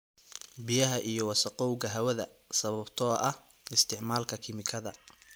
Biyaha iyo wasakhowga hawada sababtoo ah isticmaalka kiimikada.